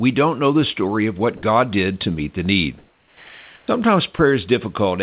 We don't know the story of what God did to meet the need. Sometimes prayer is difficult,